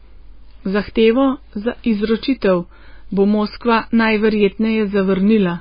Zahtevo za izročitev bo Moskva najverjetneje zavrnila.